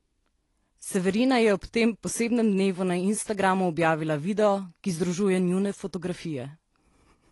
Severina je ob tem posebnem dnevu na instagramu objavila video, ki združuje njune fotografije.